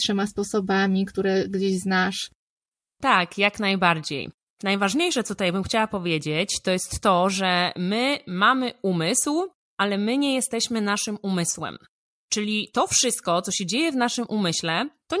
trzema sposobami, które gdzieś znasz. Tak, jak najbardziej. Najważniejsze, co tutaj bym chciała powiedzieć, to jest to, że my mamy umysł, ale my nie jesteśmy naszym umysłem. Czyli to wszystko, co się dzieje w naszym umyśle, to